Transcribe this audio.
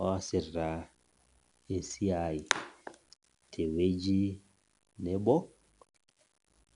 oasita esiai tewueji nebo ,